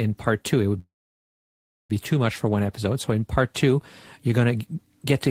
in part two, it would be too much for one episode. So in part two, you're going to get to